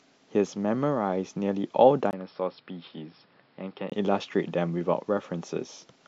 he's memorised nearly all dinosaur species and can illustrate them without references